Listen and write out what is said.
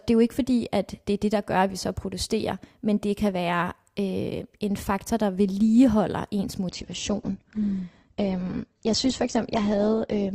er jo ikke fordi, at det er det, der gør, at vi så protesterer, men det kan være øh, en faktor, der vedligeholder ens motivation. Mm. Øhm, jeg synes for eksempel, jeg havde, øhm,